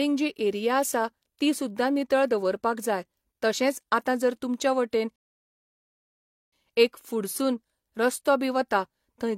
जी एरिया आसा ती सुद्दां नितळ दवरपाक जाय तशेंच आता जर तुमच्या वटेन एक फुडसून रस्तो बी वता थंय